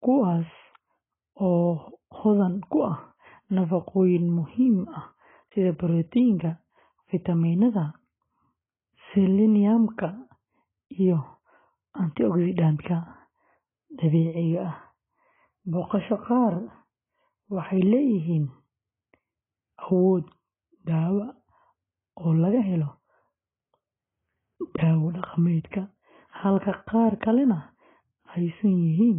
kuwaas oo hodan ku ah nafaqooyin muhiim ah sida borotiinka, fiitamiinnada, seleniumka, iyo antioxidantka dabiiciga ah. Boqosha qaar waxay leeyihiin awood dawo oo laga helo dawo dhaqameedka, halka qaar kalena ay sun yihiin